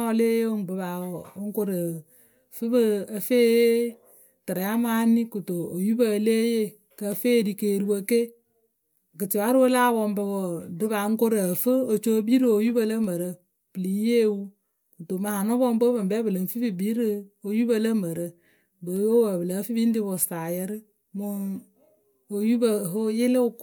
wǝ lée yee ŋpǝ paa wǝǝ o ŋ koru ǝ fǝ pǝ ǝ fǝ e yee tɨrɛ amaa eni kɨto oyupǝ e lée yee kɨ ǝ fǝ e ri keeriwǝ ke. Gǝtɩwarǝ we la apɔŋpǝ wǝǝ, ŋrǝ paa o ŋ koru ǝ fǝ o co e kpii rǝ oyupǝ lǝ mǝrǝ pǝ lɨŋ yee wǝ. Kɨto mɨŋ anɔpɔŋpǝwe ŋpǝ ŋkpɛ pǝ lɨŋ fǝ pǝ kpii rǝ oyupǝ lǝ mǝrǝ. ŋpǝ e pǝwe wǝǝ pǝ lǝ́ǝ fǝ pǝ ŋ ri pʊsaayǝ rǝ myɩlɩʊ ko